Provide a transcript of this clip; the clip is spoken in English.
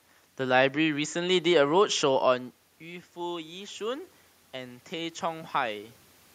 the library recently did a roadshow on Yu Foo Yee Shoon and Tay Chong Hai